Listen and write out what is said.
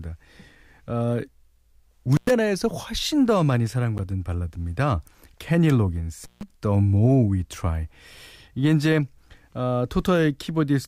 어, 우리나라에서 훨씬 더 많이 사랑받은 발라드입니다. 케니 로긴스, The More We Try. 이게 이제 어, 토토의